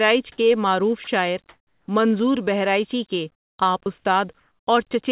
بہرائچ کے معروف شاعر منظور بہرائچی کے آپ استاد اور چچیرے